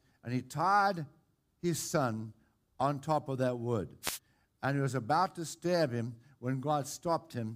and he tied his son on top of that wood. And he was about to stab him when God stopped him